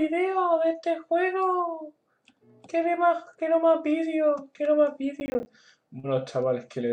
videos de este juego. Quiero más, quiero más vídeos, quiero más vídeos. Bueno, chavales, que le